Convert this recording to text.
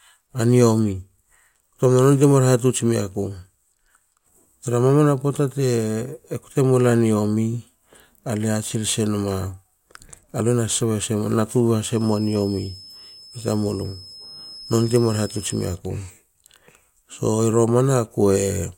niomi, ktomeren ti mar hatots miaku. Tra mamana pota te kte malua niomi tamulu nonti mar hatots miaku so i romana kue